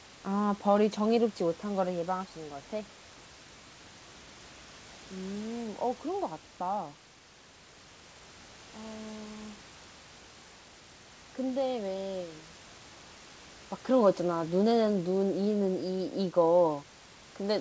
아, 벌이 정의롭지 못한 거를 예방할 수 있는 것 같아. 음, 어, 그런 것 같다. 어, 근데 왜 막 그런 거 있잖아. 눈에는 눈, 이에는 이, 이거. 근데